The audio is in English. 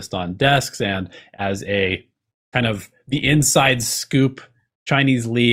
on desks and as a kind of the inside scoop Chinese